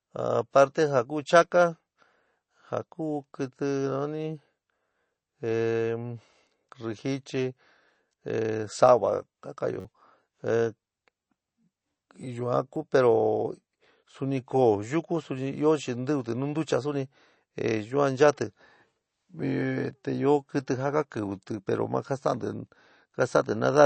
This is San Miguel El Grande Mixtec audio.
parte ja ku chaka ía ku fití nu naní fítichí, ohí se sa´ava ka´ayo, yua ku pero sunjo koa yuka soní ío alí yúno nchuta yua noche te ío kíntí koa kasarte nodor